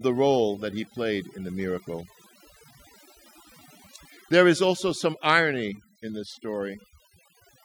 the role that he played in the miracle. There is also some irony in this story.